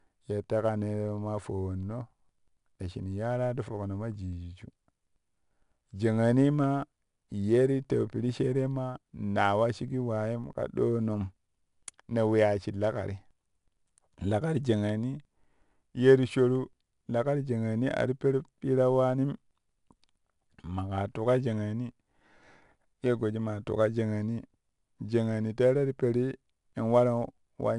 ye teƙanoi ma fowonno ya shin yaara ti fokno ma jijiju jaƙaan maa ye ti teu piri she tei maa na wa shigi waim ka doonom ne weyai shi lokati lokati lokat ja ƙaani ye ti shoru lakat laƙaani a ti peru pira waanim maƙa tuƙa jakaani ye goji maa tuƙa jaƙaani jakaani teere ti perui in waru wa